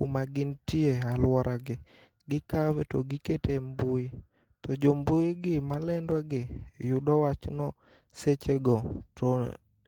kuma gintie alwora gi. Gikawe to gikete e mbui, to jo mbui gi ma lendo gi, yudo wachno seche go to